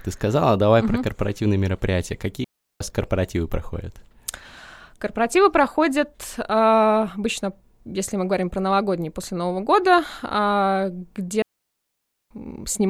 ты сказала. Давай угу. про корпоративные мероприятия. Какие, вас корпоративы проходят? Корпоративы проходят э, обычно, если мы говорим про новогодние после Нового года, э, где-то